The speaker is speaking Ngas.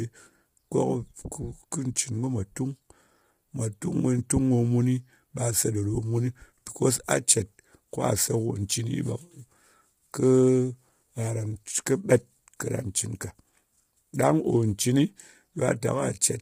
ko kɨ cɨn ko mwà tung. Mwà tung, mwa tung ko muni, ɓa se ɗa ɗo munɨ. Because a cèt kwa se kò ncɨni, ɓe kɨ kɨ gha a ran, kɨ ɓēt. Karan cɨn ka. Ɗang kò cɨnɨ, a tè kà cet